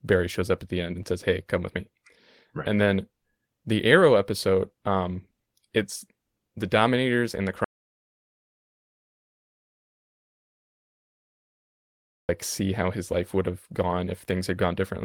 Barry shows up at the end and says, "Hey, come with me." Right. And then the Arrow episode, um, it's the Dominators and the like see how his life would have gone if things had gone differently,